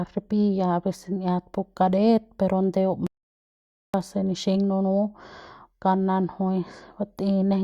ripi ya se n'iat pu kadet pero ndeu kauk se nixiñ nunu kanan jui batei nejeiñ